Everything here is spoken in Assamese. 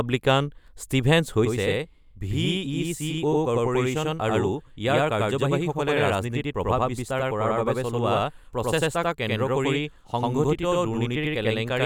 ৰিপাব্লিকান, ষ্টিভেন্স হৈছে ভি.ই.চি.ও. কৰ্প’ৰেশ্যন আৰু ইয়াৰ কাৰ্যবাহীসকলে ৰাজনীতিত প্ৰভাৱ বিস্তাৰ কৰাৰ বাবে চলোৱা প্ৰচেষ্টাক কেন্দ্ৰ কৰি সংঘটিত দুৰ্নীতিৰ কেলেংকাৰীত